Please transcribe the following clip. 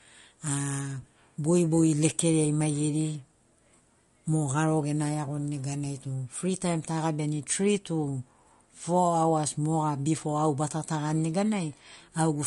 a bogibogi lekeriai maigeri mo garo gena eagoni neganai tu fritaim tagabiani tri tu fo aoas moga bifo au ba tatagani neganai au gegu